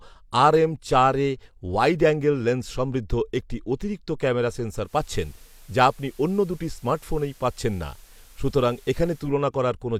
RM চার এ wide angle lens সমৃদ্ধ একটি অতিরিক্ত ক্যামেরা সেন্সর পাচ্ছেন, যা আপনি অন্য দুটি স্মার্টফোনেই পাচ্ছেন না; সুতরাং এখানে তুলনা করার কোনও